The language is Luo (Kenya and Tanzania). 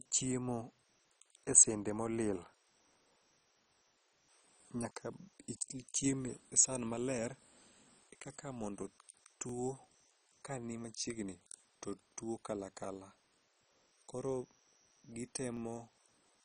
chiemo e sende molil, nyaka ichiem e san maler e kaka mondo tuo kanimachiegni to tuo kalakala, koro gitemo